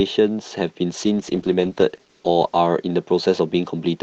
recommendations have been since implemented or are in the process of being completed